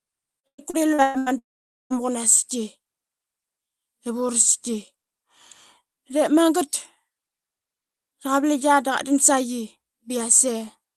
ip qurli luqia imanu nama qunastki ivurstki. De magat da qaverngia da qatdan saiqi ba iyase.